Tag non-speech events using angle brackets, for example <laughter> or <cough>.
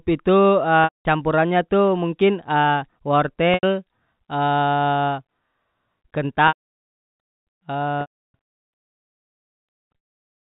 itu <hesitation> campurannya tu mungkin <hesitation> wortel <hesitation> kentang